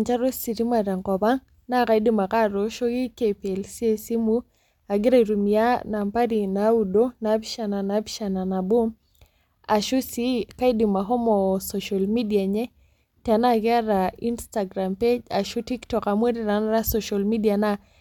enchata ositima tenkopang nakaidim ake atooshoki kplc esimu agira aitumia nambari naudo ,napishana, nabo, ashu si kaidim ashomo social media enye tenakeeeta Instagram page, tiktok amebkeeta social